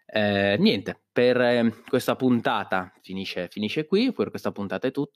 Eh, niente, per ehm, questa puntata finisce, finisce, qui, per questa puntata è tutto.